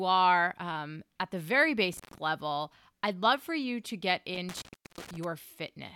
are um, at the very basic level, I'd love for you to get your fitness.